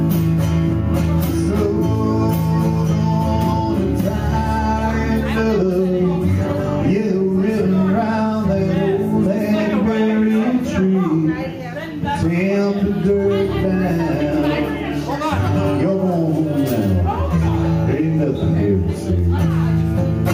up the dirt bag.